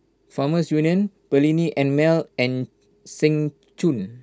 Farmers Union Perllini and Mel and Seng Choon